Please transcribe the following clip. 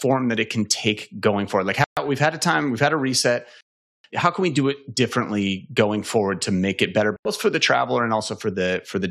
form that it can take going forward? Like how we've had a time, we've had a reset. How can we do it differently going forward to make it better both for the traveler and also for the for the